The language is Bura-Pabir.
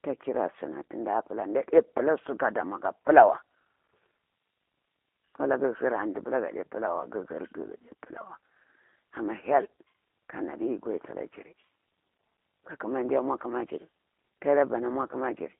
mda ade pula su damau ka wance pula antu mda pula amna iku godita alajini ka ƙamande mau, aƙamajiri ya ya rabbana mau aƙamajiri